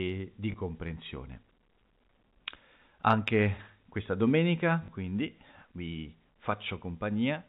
e di comprensione. Anche questa domenica quindi vi faccio compagnia